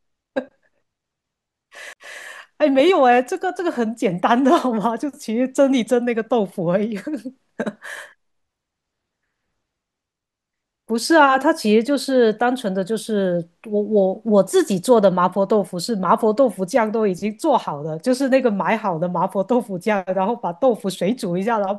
哎，没有哎，这个这个很简单的好吗？就其实蒸一蒸那个豆腐而已。不是啊，它其实就是单纯的，就是我我我自己做的麻婆豆腐是麻婆豆腐酱都已经做好的，就是那个买好的麻婆豆腐酱，然后把豆腐水煮一下，然后